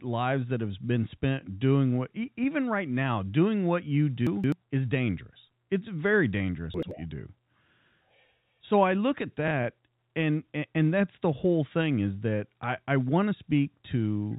lives that have been spent doing what e- even right now doing what you do is dangerous. It's very dangerous what yeah. you do. So I look at that and and that's the whole thing is that I I want to speak to